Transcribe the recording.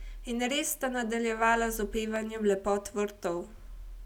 In res sta nadaljevala z opevanjem lepot vrtov.